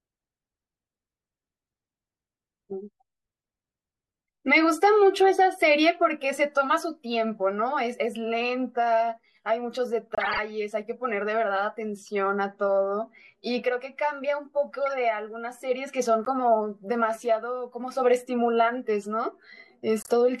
Me gusta mucho esa serie porque se toma su tiempo, ¿no? Es, es lenta, hay muchos detalles, hay que poner de verdad atención a todo. Y creo que cambia un poco de algunas series que son como demasiado, como sobreestimulantes, ¿no? Es todo el